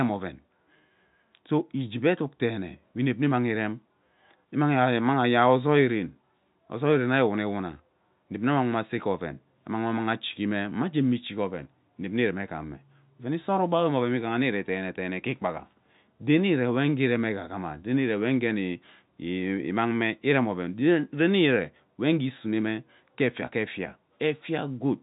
oven so ejeve eduk deene we inep una immangh irem immang ayai ozoi ren ozoi ren ana iwuniwuna inep nna ammangme asee ge oven ammang achegi me mma age ichigi oven inep mme irume ghame oven irora ugba ire deene ke ikpaih den ire we ge ire me eghamgama ren ire we ige immang mme iren oven ren ire wanga isune mme ke efia ke efia, efia gwood